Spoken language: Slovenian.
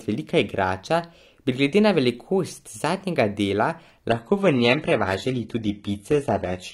velika igrača, bi glede na velikost zadnjega dela lahko v njem prevažali tudi pice za več